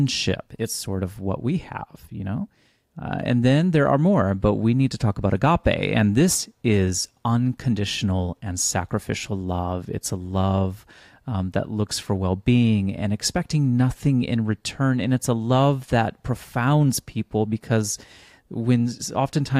friendship. It's sort of what we have, you know? Uh, and then there are more, but we need to talk about agape. And this is unconditional and sacrificial love. It's a love um, that looks for well being and expecting nothing in return. And it's a love that profounds people because when oftentimes